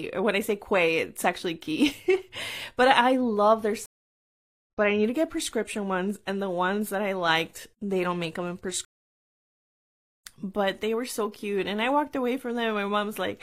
When I say Quay, it's actually Key. but I love their But I need to get prescription ones, and the ones that I liked, they don't make them in prescription. But they were so cute, and I walked away from them. My mom's like,